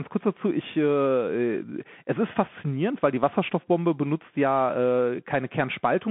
kurz dazu. Ich, äh, äh, es ist faszinierend, weil die Wasserstoffbombe benutzt ja keine Kernspaltung,